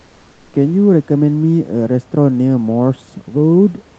can you recommend me a restaurant near Morse Road